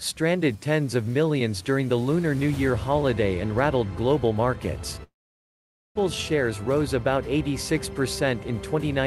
stranded tens of millions during the Lunar New Year holiday and rattled global markets. Apple's shares rose about 86% in 2019,